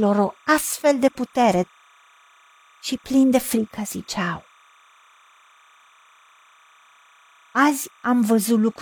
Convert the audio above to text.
o astfel de putere și plin de frică ziceau. Azi am văzut